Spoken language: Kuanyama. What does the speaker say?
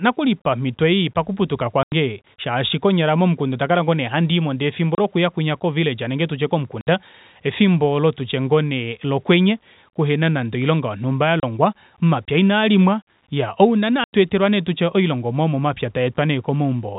nokuli pamito ei shaashi konyala momukunda ondakala ngoo nee handiimo ndee efimbo lokuya kwinya ko villager nenge tutye komukunda efimbo oolo tutye ngoo nee lokwenye uhena nande oilonga yonumba yalongwa omapya inaa limwa iyaa ouna nee hatu etelwa oilongomwa yomomapya tayeetwa nee komaumbo